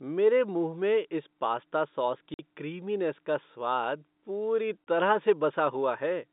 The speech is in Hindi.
मेरे मुँह में इस पास्ता सॉस की क्रीमिनेस का स्वाद पूरी तरह से बसा हुआ है।